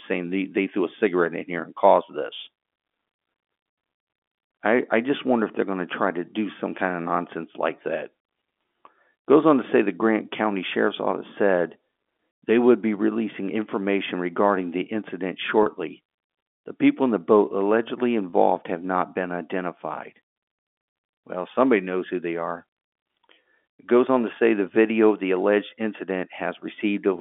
saying they, they threw a cigarette in here and caused this. I I just wonder if they're going to try to do some kind of nonsense like that. Goes on to say the Grant County Sheriff's Office said they would be releasing information regarding the incident shortly. The people in the boat allegedly involved have not been identified. Well, somebody knows who they are. It goes on to say the video of the alleged incident has received over